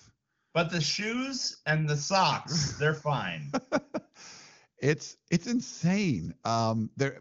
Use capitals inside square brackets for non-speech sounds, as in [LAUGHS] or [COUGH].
But the shoes and the socks, they're fine. [LAUGHS] it's it's insane. Um, there